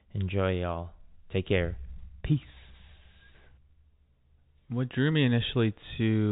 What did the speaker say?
Enjoy, y'all. Take care. Peace. What drew me initially to